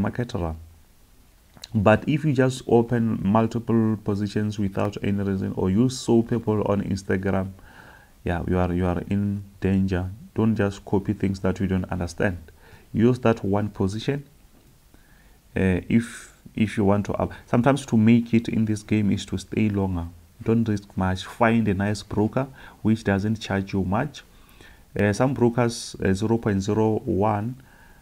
marketer. But if you just open multiple positions without any reason or you saw people on Instagram, yeah, you are you are in danger. Don't just copy things that you don't understand. Use that one position. Uh, if if you want to up, sometimes to make it in this game is to stay longer. Don't risk much. Find a nice broker which doesn't charge you much. Uh, some brokers uh, 0.01